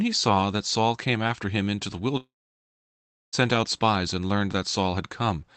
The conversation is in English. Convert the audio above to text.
he saw that Saul came after him into the wilderness, sent out spies and learned that Saul had come.